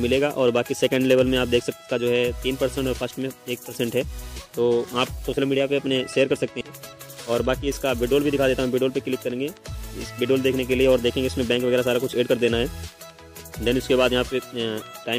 मिलेगा और बाकी सेकंड लेवल में आप देख सकते इसका जो है तीन परसेंट और फर्स्ट में एक परसेंट है तो आप सोशल मीडिया पे अपने शेयर कर सकते हैं और बाकी इसका विडोल भी दिखा देता हूँ विडोल पे क्लिक करेंगे इस विडोल देखने के लिए और देखेंगे इसमें बैंक वगैरह सारा कुछ ऐड कर देना है देन उसके बाद यहाँ पे टाइमिंग